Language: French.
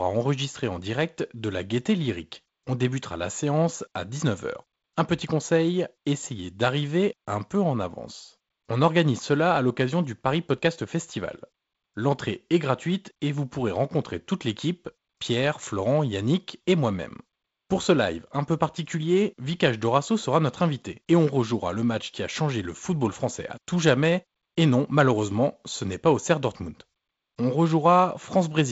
enregistré en direct de la Gaieté Lyrique. On débutera la séance à 19h. Un petit conseil, essayez d'arriver un peu en avance. On organise cela à l'occasion du Paris Podcast Festival. L'entrée est gratuite et vous pourrez rencontrer toute l'équipe, Pierre, Florent, Yannick et moi-même. Pour ce live un peu particulier, Vicage Dorasso sera notre invité et on rejouera le match qui a changé le football français à tout jamais. Et non, malheureusement, ce n'est pas au Cerf Dortmund on rejouera France-Brésil,